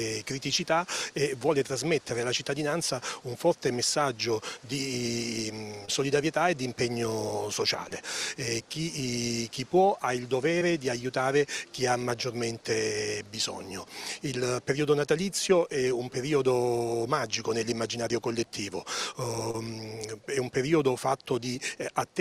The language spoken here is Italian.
eh, criticità e vuole trasmettere alla cittadinanza un forte messaggio di mh, mm, solidarietà e di impegno sociale. Eh, chi, chi può ha il dovere di aiutare chi ha maggiormente bisogno. Il periodo natalizio è un periodo magico nell'immaginario collettivo, ehm, è un periodo fatto di